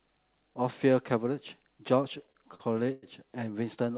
Orfeur Cavenagh George Collyer and Winston